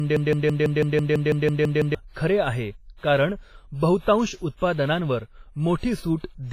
खरे आहे, कारण बहुतांश उत्पादनांवर मोठी सूट